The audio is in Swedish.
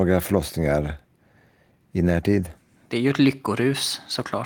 förlossningar i närtid. Det är ju ett lyckorus såklart